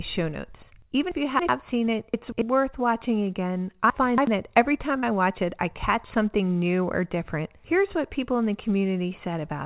show notes. Even if you have seen it, it's worth watching again. I find that every time I watch it, I catch something new or different. Here's what people in the community said about